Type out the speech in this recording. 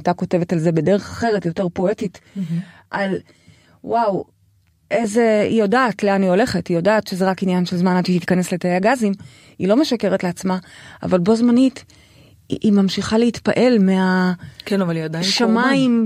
הייתה כותבת על זה בדרך אחרת, יותר פואטית, mm-hmm. על וואו, איזה, היא יודעת לאן היא הולכת, היא יודעת שזה רק עניין של זמן עד שהיא תיכנס לתאי הגזים, היא לא משקרת לעצמה, אבל בו זמנית היא, היא ממשיכה להתפעל מהשמיים